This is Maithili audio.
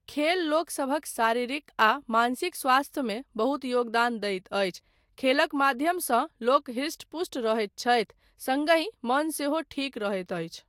खेल लोकसभक शारीरिक आ मानसिक स्वास्थ्य में बहुत योगदान दैत अछि, खेलक माध्यमसँ लोक हृष्ट पुष्ट रहैत छथि सङ्ग हि मन सेहो ठीक रहैत अछि।